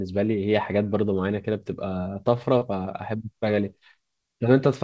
بالنسبه لي هي حاجات برضو معينه كده بتبقى طفره فاحب اتفرج عليها طب انت